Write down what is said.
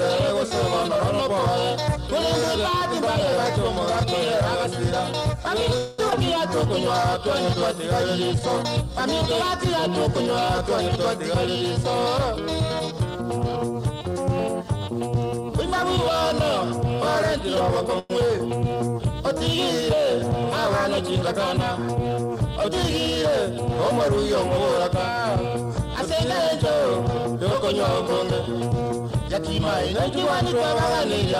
tere usuwa marono poe Kule mbati baye watu mwakie agasira Pamitu haki ya tukunywa hatu wa nitu watika liliso Pamitu haki ya tukunywa hatu wa nitu watika liliso Wimbabu wano, warenti wa wakongwe otu ihe ire aha nọchikọta ọnụ otu ihe ire o nwere uyi onwewe ọta asị na-eje okonye ọgụgụ yakima inajiwa nito agha n'ili